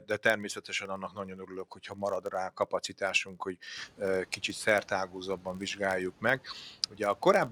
de természetesen annak nagyon örülök, hogyha marad rá kapacitásunk, hogy kicsit szertágúzabban vizsgáljuk meg. Ugye a